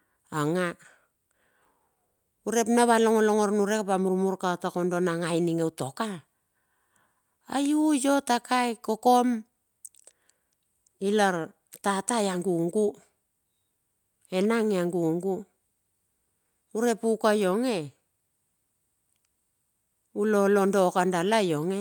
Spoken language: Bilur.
nga, urep na va longolongor niurek up va murmur ka ta kodo na nga ininge tuaka. Ai u io takai kokom. Lar tata ya gugu, enang ya gugu, urep u ka ionge, u lolo do ka dala ionge.